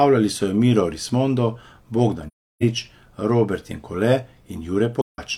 Sestavljali so jo Miro Rismondo, Bogdan Jerič, Robert Jenkole in Jure Pogačnik.